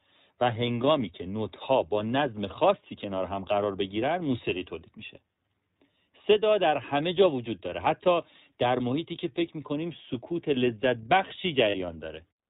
و هنگامی که نوت ها با نظم خاصی کنار هم قرار بگیرن موسیقی تولید میشه صدا در همه جا وجود داره حتی در محیطی که فکر میکنیم سکوت لذت بخشی جریان داره